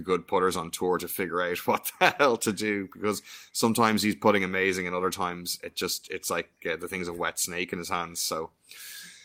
good putters on tour to figure out what the hell to do because sometimes he's putting amazing and other times it just it's like uh, the thing's a wet snake in his hands so